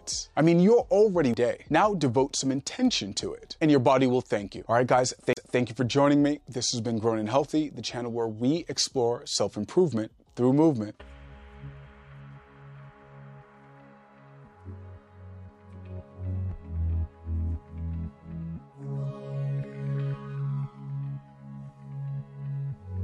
I mean, you're already day. Now devote some intention to it, and your body will thank you. All right, guys, thank you for joining me. This has been Grown and Healthy, the channel where we explore self-improvement through movement.